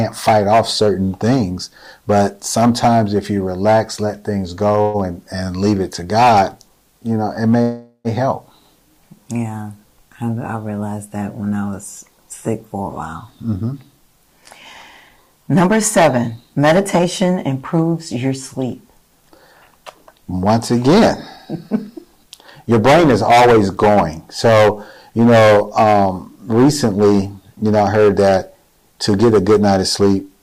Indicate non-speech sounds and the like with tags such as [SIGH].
fight off certain things. But sometimes if you relax, let things go and, and leave it to God, you know, it may help. Yeah. I, I realized that when I was sick for a while. Mm-hmm. Number seven, meditation improves your sleep. Once again, [LAUGHS] your brain is always going. So, you know, um, recently, you know, I heard that to get a good night of sleep,